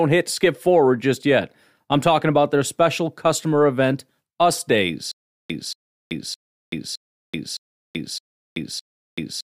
hit skip forward just yet. I'm talking about their special customer event, Us Days.